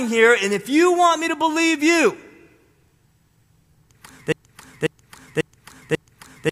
here, and if you want me to believe you, then